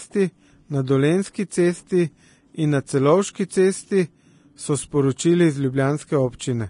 cesti, na Dolenjski cesti in na Celovški cesti, so sporočili z ljubljanske občine.